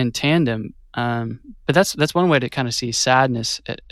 in tandem. Um, but that's, that's one way to kind of see sadness at, at